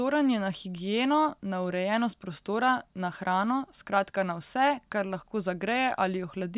Pozoren je na higieno, na urejenost prostora, na hrano, skratka na vse, kar lahko zagreje ali ohladi